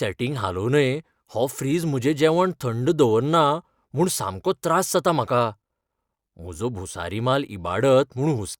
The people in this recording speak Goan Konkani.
सॅटींग हालोवनय हो फ्रिज म्हजें जेवण थंड दवरना म्हूण सामको त्रास जाता म्हाका, म्हजो भुसारी माल इबाडत म्हूण